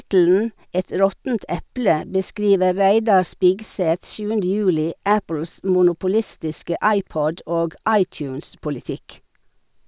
tittelen "Et råttent eple" beskriver Reidar Spigseth 7. juli Apples monopolistiske iPod- og iTunes-politikk.